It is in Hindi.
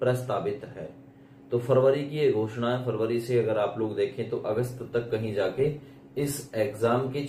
प्रस्तावित है तो फरवरी की ये घोषणा है फरवरी से अगर आप लोग देखें तो अगस्त तक कहीं जाके इस एग्जाम के